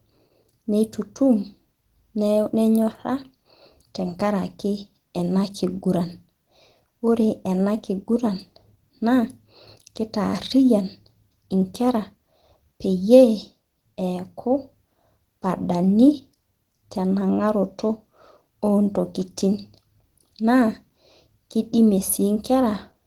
,neitutum nenyora tenkaraki ena kiguran. Ore enakiguran naa kitaariyian nkera peyie eku padani tenangaroto ontokiting ,naa kidimi sii nkera